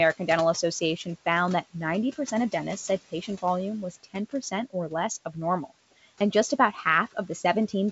American Dental Association found that 90% of dentists said patient volume was 10% or less of normal, and just about half of the 17,000